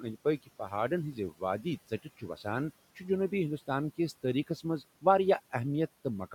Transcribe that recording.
انٛدۍ پٔکۍ پہاڑن ہنٛز وادی ژٔٹِتھ چھُ وسان چھُ جنوبی ہندوستان کِس تٲریٖخس منٛز واریاہ اہمِیت تہٕ